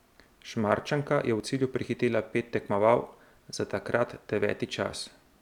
Šmarčanka je v cilju prehitela pet tekmovalk za takrat deveti čas.